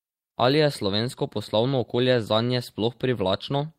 Ali je slovensko poslovno okolje zanje sploh privlačno?